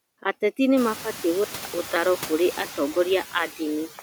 ateti nĩmabatiĩ gwetha ũtaaro kũrĩ atongoria a ndini